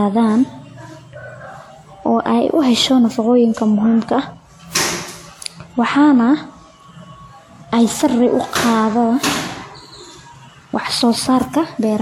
waxeey sare uqadan wax soo saarka beeraha.